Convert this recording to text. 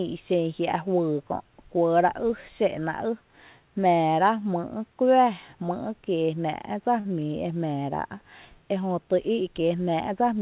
ixen jia’ juyy kö’, kuɇɇrá’ ý, xé’naá’ ý, jmⱥⱥrá’ jmý’ kuⱥⱥ jmý’ kiee jná’ dsa jmíi e jmⱥⱥrá’ ejö tý í’ kiee jná’ dsa